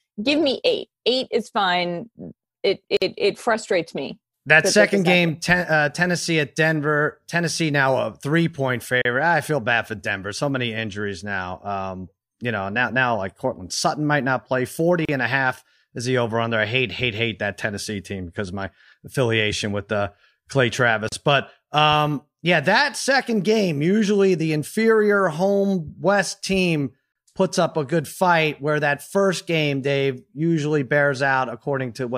give me eight. Eight is fine. It it it frustrates me that second game, ten, uh, Tennessee at Denver. Tennessee now a three point favorite. I feel bad for Denver. So many injuries now. Um, you know, now now like Courtland Sutton might not play. 40 and a half is the over under. I hate, hate, hate that Tennessee team because of my affiliation with the uh, Clay Travis. But um, yeah, that second game, usually the inferior home West team puts up a good fight, where that first game, Dave, usually bears out according to what